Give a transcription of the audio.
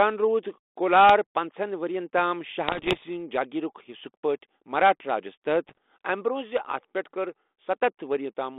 دوران روٗد کولار پنٛژہَن ورین تام شاہا جی سنٛز جاگیرٕک حصہٕک پٲٹھۍ مراٹھہ راجس تحت، أمہ برونٛہہ زِ اتھ پٮ۪ٹھ کٔر ستتھ وری تام